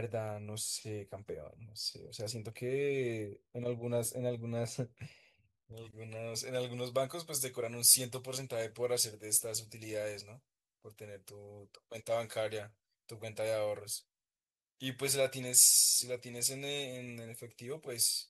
verdad, no sé, campeón, no sé. O sea, siento que en algunas, en algunas En algunos, en algunos bancos pues te cobran un ciento porcentaje por hacer de estas utilidades, ¿no? Por tener tu, tu cuenta bancaria, tu cuenta de ahorros. Y pues si la tienes, si la tienes en, e- en, en efectivo, pues